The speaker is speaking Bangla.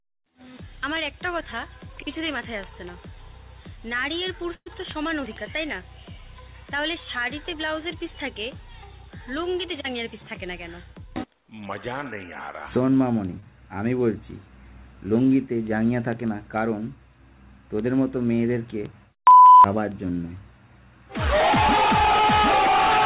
আমার একটা কথা কিছুতেই মাথায় আসছে না নারী এর পুরুষের তো সমান অধিকার তাই না তাহলে শাড়িতে ব্লাউজের পিস থাকে লুঙ্গিতে জাঙ্গিয়ার পিস থাকে না কেন মজা নেই আর শোন মামনি আমি বলছি লুঙ্গিতে জাঙ্গিয়া থাকে না কারণ তোদের মতো মেয়েদেরকে খাবার জন্যে